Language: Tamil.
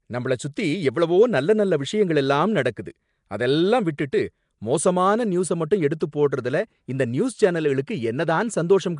நம்பள சுத்தி எவ்வளவோ நல்ல நல்ல விஷயங்கள் எல்லாம் நடக்குது, அதெல்லாம் விட்டுட்டு மோசமான நியூஸ மட்டும் எடுத்து போடுறதுல இந்த நியூஸ் சேனல்களுக்கு என்ன தான் சந்தோஷம்